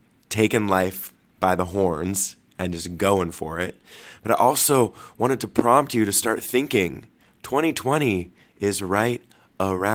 taking life by the horns and just going for it. But I also wanted to prompt you to start thinking 2020 is right around